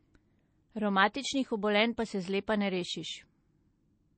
Revmatičnih obolenj pa se zlepa ne rešiš.